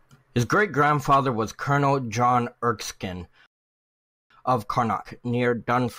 His great-grandfather was Colonel John Erskine of Carnock, near